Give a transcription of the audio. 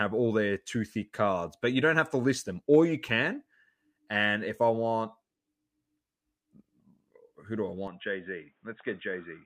have all their toothy cards but you don't have to list them or you can and if i want who do i want jay-z let's get jay-z